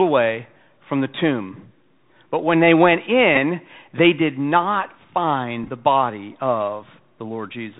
away from the tomb. But when they went in, they did not find the body of the Lord